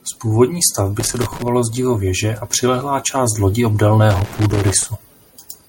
Z původní stavby se dochovalo zdivo věže a přilehlá část lodi obdélného půdorysu.